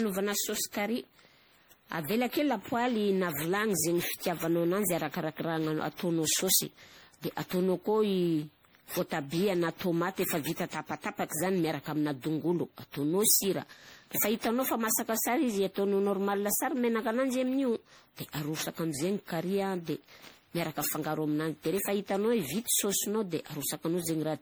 Fagnanaovagna saosy carrie: avela ake lapoaly na vilagny zaigny fitiavanao ananjy arakaraky raha agna- ataonao saosy, de ataonao akao i voatabia na tômaty efa vita tapatapak'izany miaraka amina tongolo, ataognao ao sira, fa hitanao fa masaka sara izy ataonao normale sara menakananjy amnio, de arosaka am'zay ny carrie an de miaraka afangaro aminany de rehefa hitanao hoe vita i saosinao de arosakinao zaigny raha